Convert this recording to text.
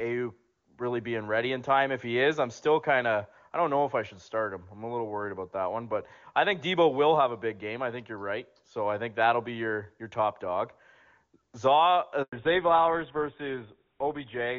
Aiyuk really being ready in time. If he is, I'm still kind of I don't know if I should start him. I'm a little worried about that one, but I think Debo will have a big game. I think you're right. So I think that'll be your your top dog. Zaw, uh, Zay Flowers versus OBJ.